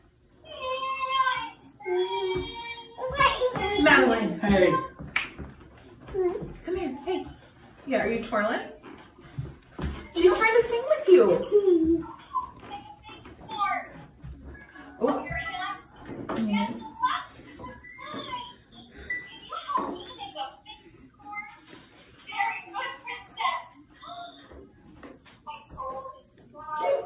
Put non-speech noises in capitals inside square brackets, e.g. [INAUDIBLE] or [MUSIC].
Madeline. Hey. Come here. Hey. Yeah, are you twirling? She's trying to sing with you. [LAUGHS]